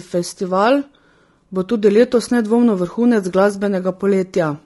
festival bo tudi letos nedvomno vrhunec glasbenega poletja.